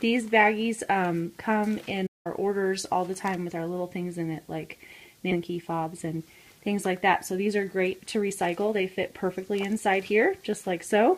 These baggies um, come in orders all the time with our little things in it, like nail key fobs and things like that. So these are great to recycle. They fit perfectly inside here, just like so.